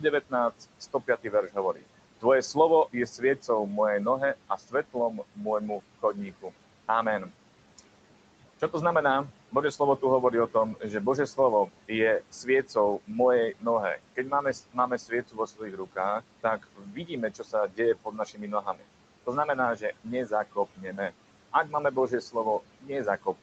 119, 105. verš hovorí Tvoje slovo je sviecou mojej nohe a svetlom môjmu chodníku. Amen. Čo to znamená? Bože slovo tu hovorí o tom, že Bože slovo je sviecou mojej nohe. Keď máme, máme sviecu vo svojich rukách, tak vidíme, čo sa deje pod našimi nohami. To znamená, že nezakopneme. Ak máme Božie slovo, nezakopneme.